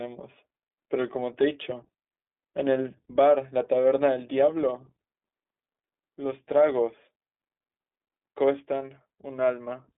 tenemos. Pero como te he dicho, en el bar, la taberna del diablo, Los tragos cuestan un alma.